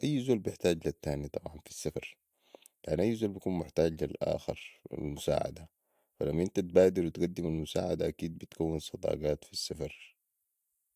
زول بحتاج لي التاني طبعا في السفر يعني أي زول بكون محتاج لي الآخر للمساعدة فلمن أنت تبادر وتقدم المساعدة أكيد بتكون صداقات في السفر